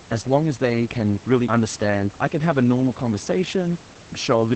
as long as they can really understand, I can have a normal conversation, show a little